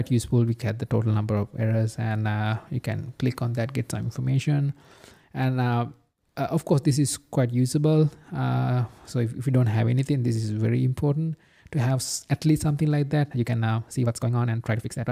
quite useful we get the total number of errors and uh, you can click on that get some information and uh, uh, of course this is quite usable uh, so if, if, you don't have anything this is very important to have at least something like that you can uh, see what's going on and try to fix that one